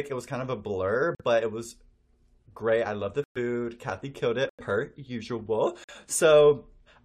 It was kind of a blur, but it was great. I love the food. Kathy killed it per usual. So